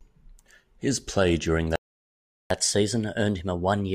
His play during that season earned him a one-year